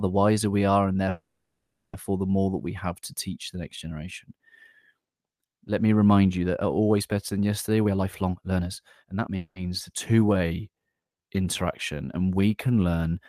the wiser we are, and therefore the more that we have to teach the next generation let me remind you that always better than yesterday, we are lifelong learners. And that means a two way interaction and we can learn